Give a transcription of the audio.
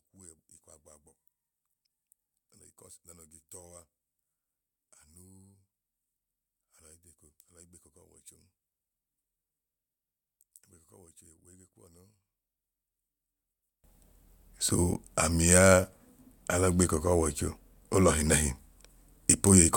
okwue ikwa agbaagbọ ọda noo ge kọs ọda noo gee tọọ a anu alọi gbeeko alọi gbeeko k'ọwọichon. Agbeeko k'ọwọicho uwei ge kwu wọ non soo amia alọ gbeeko k'ọwọicho olọhi nẹhi